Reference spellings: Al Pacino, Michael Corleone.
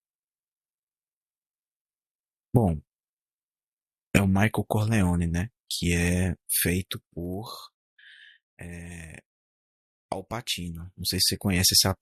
Bom, é o Michael Corleone, né? Que é feito por é, Al Pacino. Não sei se você conhece esse